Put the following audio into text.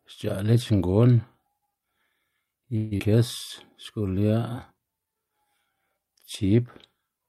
xc̲h̲a' lech ngon kës xgulia' chib.